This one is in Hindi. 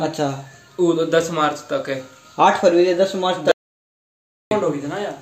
अच्छा दस मार्च तक है आठ फरवरी दस मार्च दस अच्छा